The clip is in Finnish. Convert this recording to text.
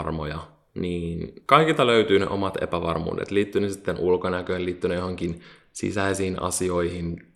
niin kaikilta löytyy ne omat epävarmuudet, liittyy ne sitten ulkonäköön, liittyy ne johonkin sisäisiin asioihin